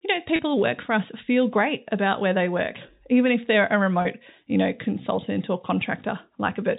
you know, people who work for us feel great about where they work, even if they're a remote, you know, consultant or contractor like a virtual